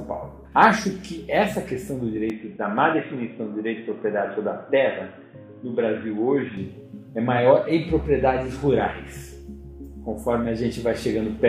Paulo. Acho que essa questão do direito, da má definição do direito de propriedade sobre a terra no Brasil hoje é maior em propriedades rurais. Conforme a gente vai chegando